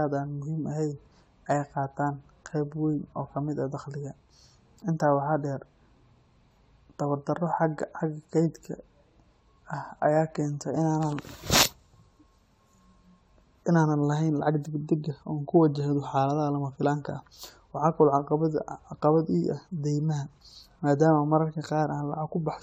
aan muhiim ahayn ay qaataan qayb weyn oo ka mid ah dakhliga. Intaa waxaa dheer, tabar darro xagga kaydka ah ayaa keenta in aanan lahayn lacag degdeg ah oo aan ku wajahdo xaaladaha lama filaanka ah. Waxaa kale oo caqabad ii ah deymaha, maadaama mararka qaar aan lacag ku baxsho